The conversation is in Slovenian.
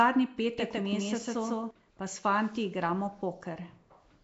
Zadnji petek v mesecu pa s fanti igramo poker.